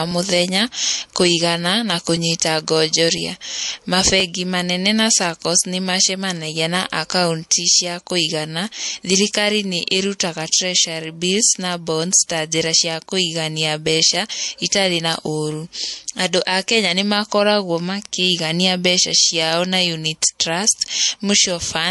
mũthenya kũigana, na kũnyitanga onjoria. Mabengi manene na saccos nĩmacemanagia na akaunti cia kũigana. Thirikari nĩ ĩrutaga treasury bills na bonds ta njĩra ciakũigania mbeca, itarĩ na ũru. Andũ a Kenya nĩmakoragwo makĩigania mbeca ciao na unit trust, mutual funds